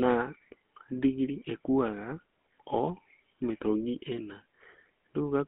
na ndigiri ĩkuaga o mĩtũngi ĩna. Rĩu